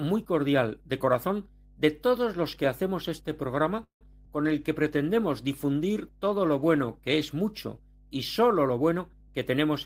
muy cordial de corazón de todos los que hacemos este programa con el que pretendemos difundir todo lo bueno que es mucho y sólo lo bueno que tenemos